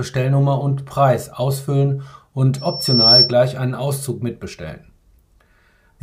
Bestellnummer und Preis ausfüllen und optional gleich einen Auszug mitbestellen.